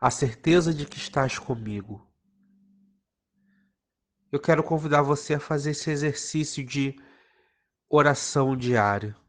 a certeza de que estás comigo. Eu quero convidar você a fazer esse exercício de oração diária.